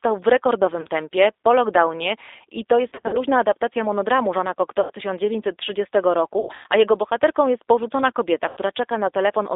w rekordowym tempie, po lockdownie i to jest taka luźna adaptacja monodramu Żona Cocteau 1930 roku, a jego bohaterką jest porzucona kobieta, która czeka na telefon